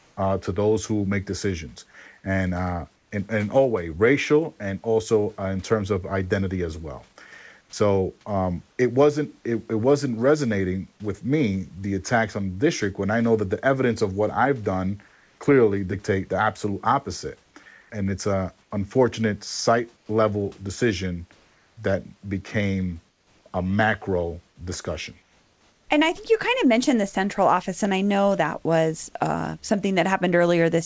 uh, to those who make decisions, and uh, in, in all way, racial and also uh, in terms of identity as well. So um, it wasn't it, it wasn't resonating with me the attacks on the district when I know that the evidence of what I've done clearly dictate the absolute opposite, and it's a unfortunate site level decision that became a macro discussion. And I think you kind of mentioned the central office, and I know that was uh, something that happened earlier this